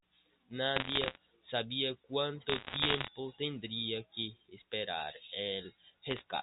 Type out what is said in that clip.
Nadie sabía cuánto tiempo tendrían que esperar el rescate.